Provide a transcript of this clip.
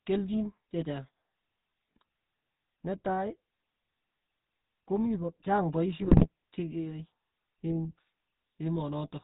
kelchin chechang, netai komi chaang paishonik cheke eng' emonotok.